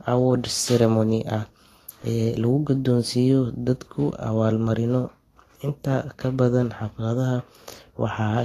award ceremony ah ee lagu guddoonsiiyo dadku abaalmarino. Inta badan xafladaha waxaa